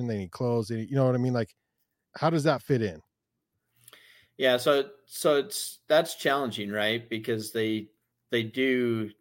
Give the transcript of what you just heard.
they need clothes, they need, you know what I mean? Like, how does that fit in? Yeah, so so it's that's challenging, right? Because they they do